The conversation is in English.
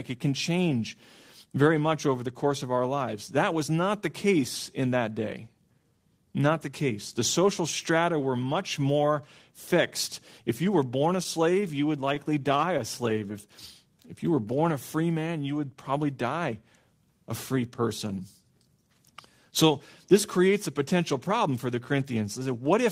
it can change very much over the course of our lives. That was not the case in that day. Not the case. The social strata were much more fixed. If you were born a slave, you would likely die a slave. If, if you were born a free man, you would probably die a free person. So this creates a potential problem for the Corinthians. What if,